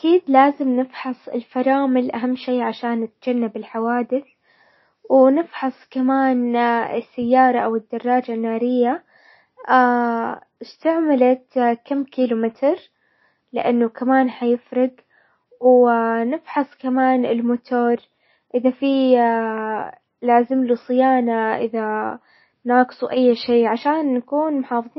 اكيد لازم نفحص الفرامل اهم شي عشان نتجنب الحوادث، ونفحص كمان السيارة او الدراجة النارية، استعملت كم كيلو متر، لانه كمان حيفرق، نفحص كمان الموتور اذا في لازم له صيانة، اذا ناقصه اي شي عشان نكون محافظين